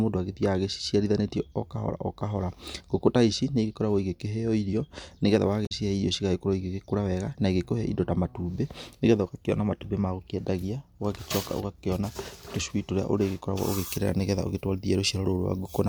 mũndũ agĩthiaga agĩciciarithanĩtie o kahora o kahora. Ngũkũ ta ici nĩ igĩkoragwo igĩkĩheo irio, nĩ getha ũgagĩcihe irio cigagĩkorwo igĩkũra wega, na igĩkũhe indo ta matumbĩ, nĩ getha ũgakĩona matumbi ma gũkĩendagia, ũgagĩcoka ũgakĩona tũcui tũrĩa ũrĩgĩkoragwo ũgĩkĩrera nĩ getha ũgĩtwarithie rũciaro rũu rwa ngũkũ